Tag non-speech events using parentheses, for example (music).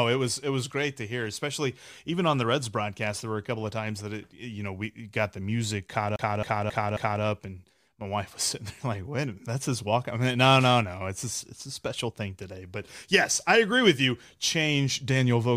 it was it was great to hear, especially even on the Reds broadcast. There were a couple of times that it, you know, we got the music caught up, and my wife was (laughs) sitting there like, "Wait, that's his walk." I mean, no, no, no, it's a, it's a special thing today. But yes, I agree with you. Change Daniel